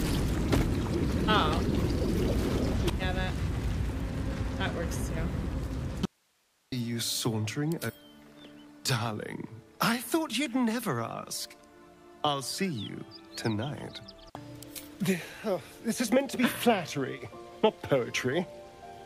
Oh. Yeah, that, that works too. you sauntering. Darling, I thought you'd never ask. I'll see you tonight. The, oh, this is meant to be flattery, not poetry.